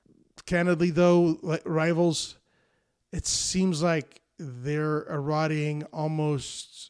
Candidly, though, like rivals, it seems like they're eroding almost